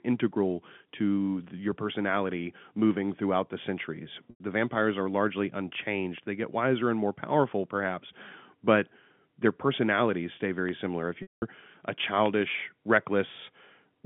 integral to your personality moving throughout the centuries. The vampires are largely unchanged. They get wiser and more powerful, perhaps, but their personalities stay very similar. If you're a childish, reckless,